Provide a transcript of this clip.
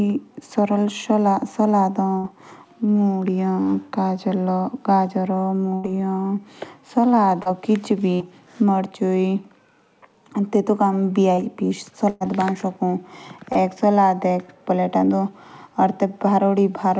तेसिक माफ बी क्रना पदो। या तिने देजी गलती दोबारा करी। तो तेसिक